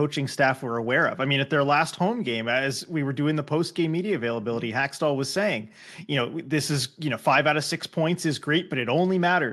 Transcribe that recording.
coaching staff were aware of. I mean, at their last home game, as we were doing the post game media availability, Hakstol was saying, you know, this is, you know, five out of six points is great, but it only matters